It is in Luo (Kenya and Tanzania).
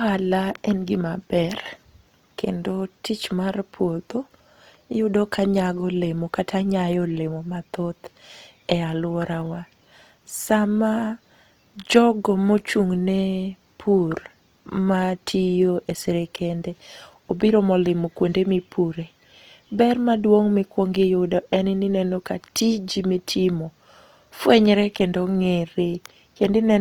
ohala en gima ber. Kendo tich mar puodho iyudo ka nyago olemo, kata nyayo olemo mathoth e alworawa. Sama jogo mochung' ne pur, matiyo e sirikende, obiro molimo kuonde mipure, ber maduong' mikuongo iyudo en ni ineno ka tiji mitimo fwenyore kendo ng'ere. Kendo ineno